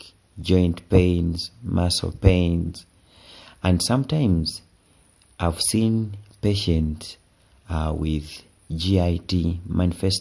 joint pains, muscle pains, and sometimes I've seen patients uh, with GIT